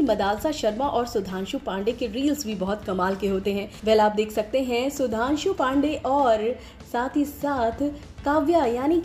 मदालसा शर्मा और सुधांशु पांडे के रील्स भी बहुत कमाल के होते हैं वेल आप देख सकते हैं सुधांशु पांडे और साथ ही साथ काव्या यानी